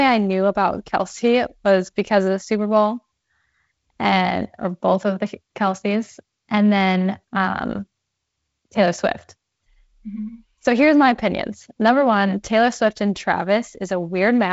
I knew about Kelce was because of the Super Bowl and or both of the Kelces and then um, Taylor Swift. Mm-hmm. So here's my opinions. Number one, Taylor Swift and Travis is a weird